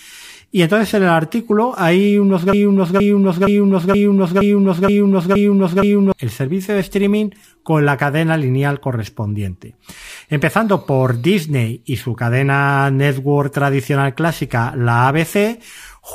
Y entonces en el artículo hay unos el servicio de streaming con la cadena lineal correspondiente. Empezando por Disney y su cadena network tradicional clásica, la ABC,